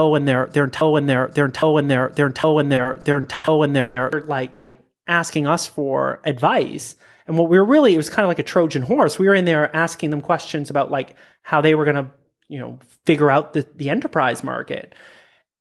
were like asking us for advice. And what we were really, it was kind of like a Trojan horse. We were in there asking them questions about like how they were going to, you know, figure out the, the enterprise market.